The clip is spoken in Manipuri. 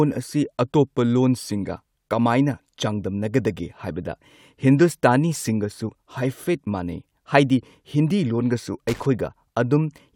ꯑꯁꯤ ꯑꯇꯣꯞꯄ ꯂꯣꯟꯁꯤꯡꯒ ꯀꯃꯥꯢꯅ ꯆꯥꯡꯗꯝꯅꯒꯗꯒꯦ ꯍꯥꯏꯕꯗ ꯍꯤꯟꯗꯨꯁꯇꯥꯅꯤꯁꯤꯡꯒꯁꯨ ꯍꯥꯏꯐꯦꯠ ꯃꯥꯟꯅꯩ ꯍꯥꯏꯗꯤ ꯍꯤꯟꯗꯤ ꯂꯣꯟꯒꯁꯨ ꯑꯩꯈꯣꯏꯒ ꯑꯗꯨꯝ